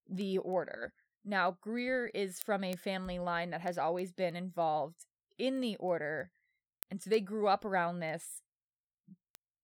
the order. Now, Greer is from a family line that has always been involved in the order, and so they grew up around this,